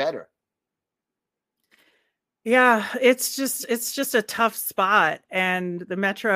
better. Yeah, it's just it's just a tough spot and the metro